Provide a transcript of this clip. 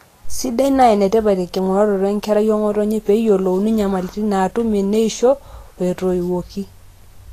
sidai naa enetipat enking'uraroto enkerai ong'otonye peyie eyiolouni nyamalitin naatum eneisho o etoiwuoki